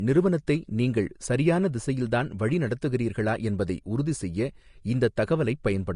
நிறுவனத்தை நீங்கள் சரியான திசையில்தான் வழிநடத்துகிறீர்களா என்பதை உறுதிசெய்ய இந்தத் தகவலைப்